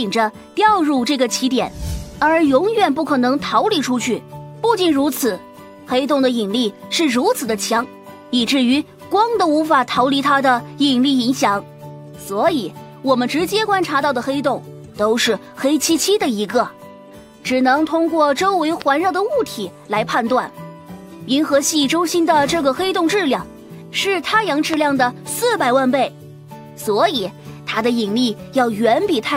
引着掉入这个奇点，而永远不可能逃离出去。不仅如此，黑洞的引力是如此的强，以至于光都无法逃离它的引力影响。所以，我们直接观察到的黑洞都是黑漆漆的一个，只能通过周围环绕的物体来判断。银河系中心的这个黑洞质量。是太阳质量的四百万倍，所以它的引力要远比太